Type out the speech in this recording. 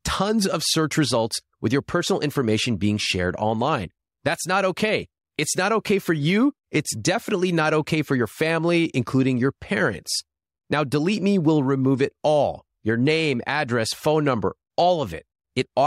tons of search results with your personal information being shared online. That's not okay. It's not okay for you. It's definitely not okay for your family, including your parents. Now, Delete Me will remove it all your name, address, phone number, all of it. It